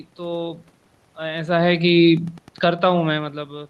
तो ऐसा है कि करता हूँ मैं मतलब